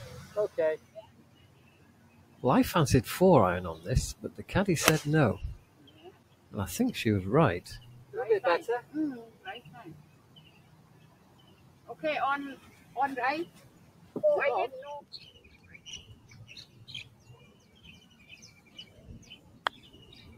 Okay. Well, I fancied four iron on this, but the caddy said no. And I think she was right. A little bit better. Mm, right hand. Okay, on, on right. Oh, oh